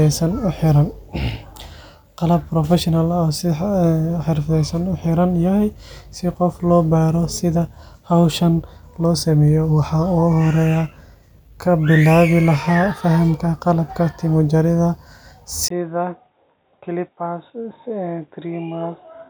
u xiran yahay. Si qof loo baro sida hawshan loo sameeyo, waxaan ugu horreyn ka bilaabi lahaa fahamka qalabka timo-jaridda sida clippers, trimmers,